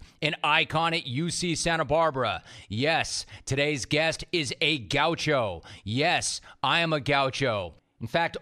an icon at UC Santa Barbara. Yes, today's guest is a gaucho. Yes, I am a gaucho. In fact,